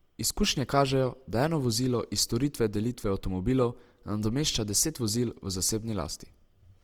Izkušnje kažejo, da eno vozilo iz storitve delitve avtomobilov nadomešča deset vozil v zasebni lasti.